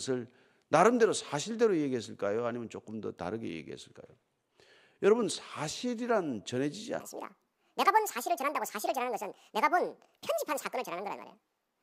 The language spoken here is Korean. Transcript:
것을 나름대로 사실대로 얘기했을까요? 아니면 조금 더 다르게 얘기했을까요? 여러분, 사실이란 전해지지 않습니다. 내가 본 사실을 전한다고 사실을 전하는 것은 내가 본 편집한 사건을 전하는 거란 말이에요.